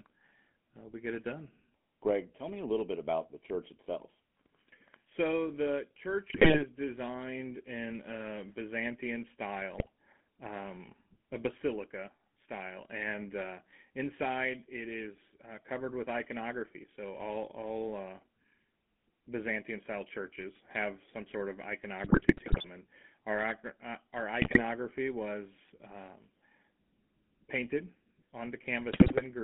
uh, we get it done. Greg, tell me a little bit about the church itself. So the church is designed in a Byzantine style, um, a basilica style, and uh, inside it is uh, covered with iconography. So all all uh, Byzantine style churches have some sort of iconography to them, and our uh, our iconography was um, painted onto canvases in